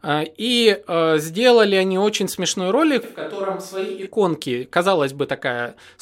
а, и а, сделали они очень смешной ролик, в котором свои иконки, казалось бы, такая